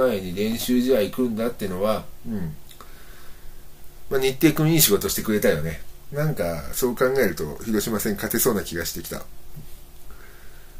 前に練習試合行くんだってのは、うんまあ、日程君いい仕事してくれたよねなんかそう考えると広島戦勝てそうな気がしてきたあ